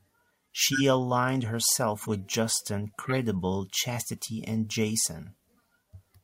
She aligned herself with Justin Credible, Chastity and Jason.